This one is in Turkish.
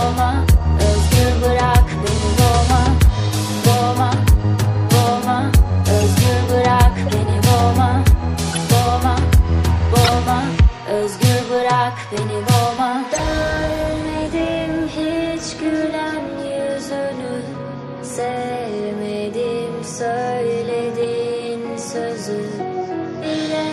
söylediğin sözü